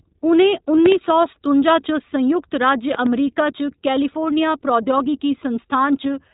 उ'नें उन्नी सौ सतुंजा च संयुक्त राज्य अमेरिका च कैलिफोर्निया प्रौद्योगिकी संस्थान च